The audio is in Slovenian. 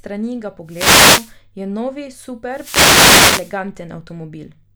strani ga pogledamo, je novi superb dokaj eleganten avtomobil.